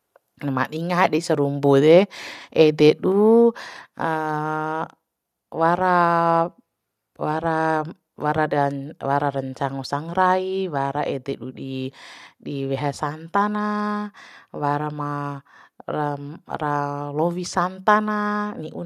ma di ngaha dei sarumbu nggo ede ede ru wara waram wara wara rancango sangrai wara ede ru di di weha santa na wara ma ra ra lowi santa na ni'un